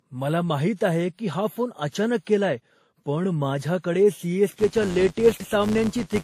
मला माहित आहे की हा फोन अचानक केलाय पण माझ्याकडे सी.एस.के.च्या लेटेस्ट सामन्यांची